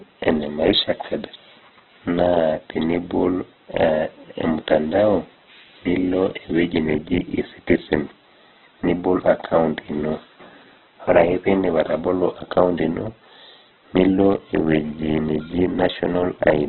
ene maisha card naa tenibol e mtandao nilo ewueji nei e citizen nibol account ino ore ake pindip atabolo account ino nilo ewueji neji national id